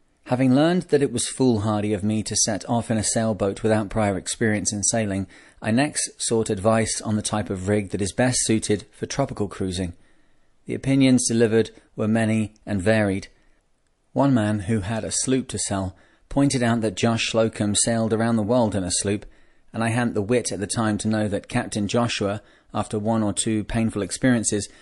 Having learned that it was foolhardy of me to set off in a sailboat without prior experience in sailing, I next sought advice on the type of rig that is best suited for tropical cruising. The opinions delivered were many and varied. One man who had a sloop to sell pointed out that Josh Slocum sailed around the world in a sloop, and I hadn't the wit at the time to know that Captain Joshua, after one or two painful experiences,